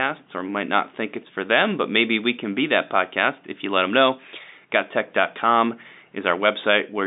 or might not think it's for them, but maybe we can be that podcast if you let them know. GotTech.com is our website where